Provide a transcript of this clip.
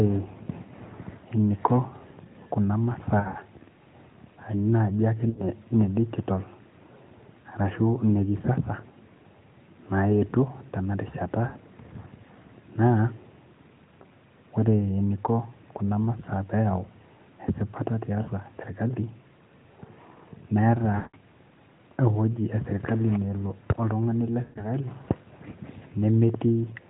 eniko kuna masaa naji ake neb digital ashu nekisasa naetuo tenarishata naore eniko kina masaa peyau esipata tiatua serkali na meeta ewoi nalo oltungani nemetii